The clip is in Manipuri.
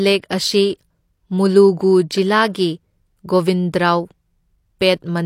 ꯂꯦꯛ ꯑꯁꯤ ꯃꯨꯂꯨꯒꯨ ꯖꯤꯂꯥꯒꯤ ꯒꯣꯕꯤꯟꯗꯔꯥꯎꯄꯦꯠ